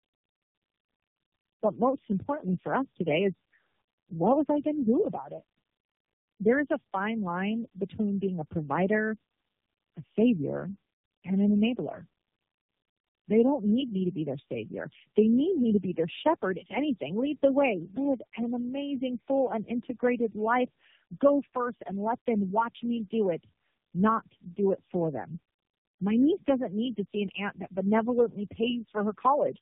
But most importantly for us today is what was I going to do about it? There is a fine line between being a provider, a savior, and an enabler. They don't need me to be their savior. They need me to be their shepherd. If anything, lead the way, live an amazing, full, and integrated life. Go first and let them watch me do it, not do it for them. My niece doesn't need to see an aunt that benevolently pays for her college.